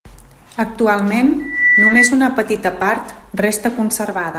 Actualment, només una petita part resta conservada.